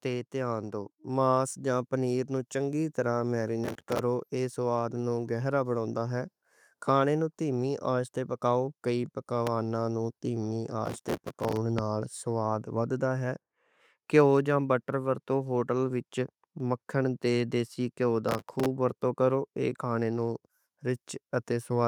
آندا ماس جا پنیر نوں چنگی طرح مرینیٹ کرو، ایہہ ذائقہ نوں گہرا بناؤندا اے۔ تیز آگ تے پکاؤ، کئی پکواناں نوں تیز آگ تے پکاؤن۔ نال ذائقہ ودھے گا، کئی پکواناں نوں تیز آگ تے پکاؤن۔ نال